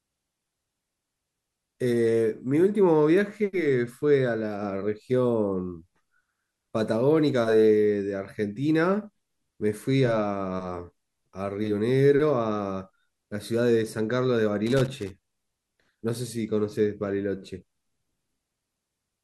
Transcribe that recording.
Eh, mi último viaje fue a la región patagónica de, de Argentina. Me fui a, a Río Negro, a la ciudad de San Carlos de Bariloche. No sé si conoces Bariloche.